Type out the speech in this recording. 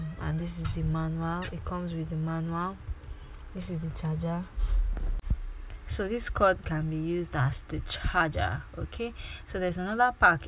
and this is the manual it comes with the manual this is the charger so this cord can be used as the charger okay so there's another pack